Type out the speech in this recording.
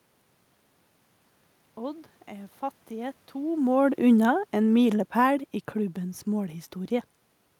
Odd er fattige to mål unna en milepæl i klubbens målhistorie.